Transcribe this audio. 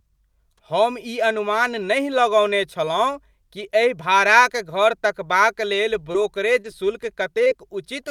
हम ई अनुमान नहि लगौने छलहुँ कि एहि भाड़ाक घर तकबाक लेल ब्रोकरेज शुल्क कतेक उचित